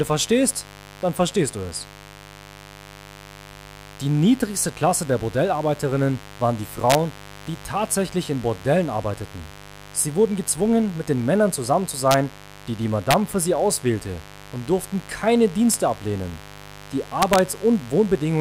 du verstehst, dann verstehst du es. Die niedrigste Klasse der Bordellarbeiterinnen waren die Frauen, die tatsächlich in Bordellen arbeiteten. Sie wurden gezwungen, mit den Männern zusammen zu sein, die die Madame für sie auswählte, und durften keine Dienste ablehnen. Die Arbeits- und Wohnbedingungen